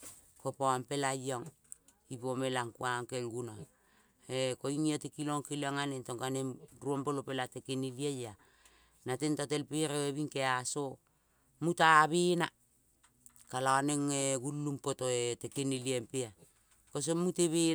ko pong iong ipo melang kuang kel guno, ee koing io te kilong keliong ngo neng tong ka neng iombuolo pela te keneliol ea, na tento pel pere ving keaso muta vena, ka-lo ngeng-e gulang poto te kenelioi mpe ea ko song mute bena